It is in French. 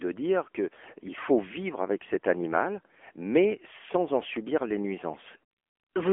de dire qu'il faut vivre avec cet animal, mais sans en subir les nuisances. Vous